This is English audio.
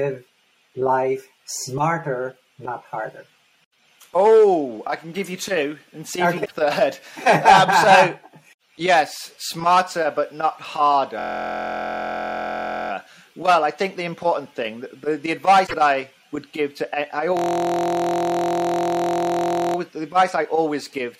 life smarter, not harder? Oh, I can give you two and see if you third. Um, so, yes, smarter but not harder. Well, I think the important thing, the, the advice that I would give to, I always, the advice I always give